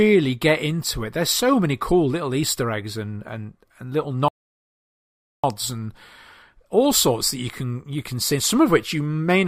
really get into it. There's so many cool little Easter eggs and, and, and little nods and all sorts that you can you can see. Some of which you may